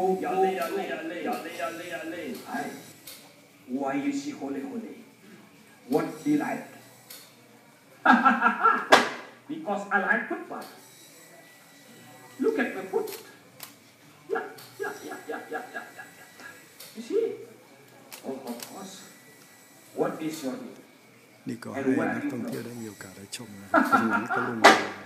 Go, go, go. Yale, yale, yale. Hi. Why you see holy, holy? What do you like? because I like football. Look at my foot. Yeah, yeah, yeah, yeah, yeah, yeah, yeah. You see? Oh, oh. đi có hai nước tông thiêu đã nhiều cả đã trồng dù có luôn